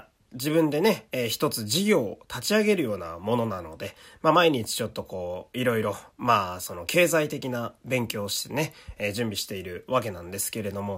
あ、自分でね、えー、一つ事業を立ち上げるようなものなので、まあ、毎日ちょっとこう、いろいろ、まあ、その経済的な勉強をしてね、えー、準備しているわけなんですけれども、